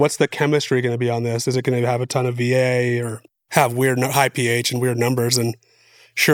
what's the chemistry going to be on this? Is it going to have a ton of VA or have weird high pH and weird numbers? And sure